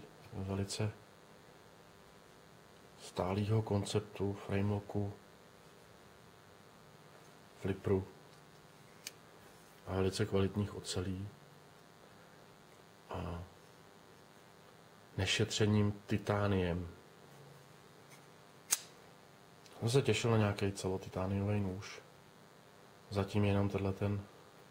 velice stálého konceptu, frameworku flipru a velice kvalitních ocelí. nešetřením titániem. Jsem se těšil na nějaký celotitániový nůž. Zatím jenom tenhle ten